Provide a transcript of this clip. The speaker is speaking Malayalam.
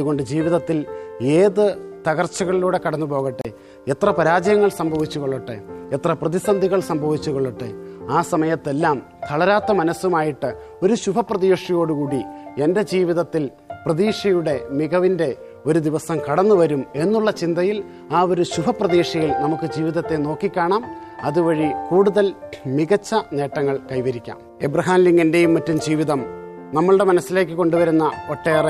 അതുകൊണ്ട് ജീവിതത്തിൽ ഏത് തകർച്ചകളിലൂടെ കടന്നു പോകട്ടെ എത്ര പരാജയങ്ങൾ സംഭവിച്ചു കൊള്ളട്ടെ എത്ര പ്രതിസന്ധികൾ സംഭവിച്ചു കൊള്ളട്ടെ ആ സമയത്തെല്ലാം തളരാത്ത മനസ്സുമായിട്ട് ഒരു ശുഭപ്രതീക്ഷയോടുകൂടി എൻ്റെ ജീവിതത്തിൽ പ്രതീക്ഷയുടെ മികവിൻ്റെ ഒരു ദിവസം കടന്നു വരും എന്നുള്ള ചിന്തയിൽ ആ ഒരു ശുഭപ്രതീക്ഷയിൽ നമുക്ക് ജീവിതത്തെ നോക്കിക്കാണാം അതുവഴി കൂടുതൽ മികച്ച നേട്ടങ്ങൾ കൈവരിക്കാം എബ്രഹാം ലിംഗൻ്റെയും മറ്റും ജീവിതം നമ്മളുടെ മനസ്സിലേക്ക് കൊണ്ടുവരുന്ന ഒട്ടേറെ